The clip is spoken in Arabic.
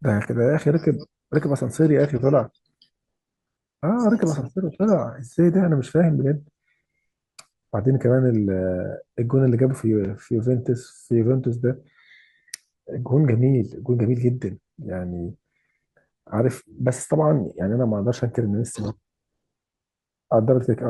ده كده يا اخي ركب ركب اسانسير يا اخي طالع اه ركب اسانسير وطلع ازاي ده انا مش فاهم بجد وبعدين كمان ال- آه، الجون اللي جابه في يو- في يوفنتوس في يوفنتوس ده جون جميل جون جميل جدا يعني عارف بس طبعا يعني انا ما اقدرش انكر ان ميسي قدرت لك